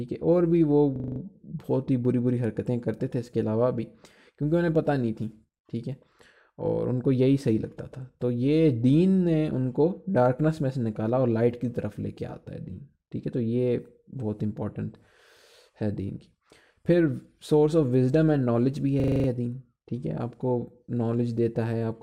ठीक है और भी वो बहुत ही बुरी बुरी हरकतें करते थे इसके अलावा भी क्योंकि उन्हें पता नहीं थी ठीक है और उनको यही सही लगता था तो ये दीन ने उनको डार्कनेस में से निकाला और लाइट की तरफ लेके आता है दीन ठीक है तो ये बहुत इम्पॉर्टेंट है दीन की फिर source of wisdom and knowledge भी है दीन ठीक है आपको नॉलेज देता है आपको